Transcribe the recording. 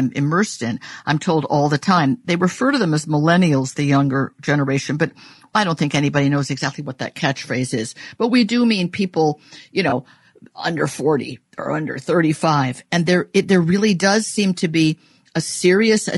I'm immersed in, I'm told all the time. They refer to them as millennials, the younger generation, but I don't think anybody knows exactly what that catchphrase is, but we do mean people, you know, under 40 or under 35. And there, it, there really does seem to be a serious